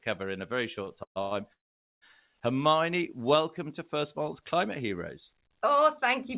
cover in a very short time. Hermione, welcome to First Miles Climate Heroes. Oh, thank you,